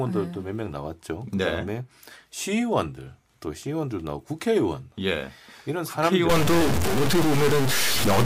공무원들도 네. 몇명 나왔죠 네. 그다음에 네. 시의원들 또 시의원들도 나오고 국회의원. 예. 이런 사람들. 국회의원도 네. 어떻게 보면은